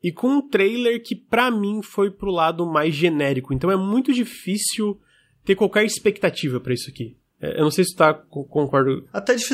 e com um trailer que para mim foi pro lado mais genérico. Então é muito difícil ter qualquer expectativa para isso aqui. É, eu não sei se tu tá concordo. Até difícil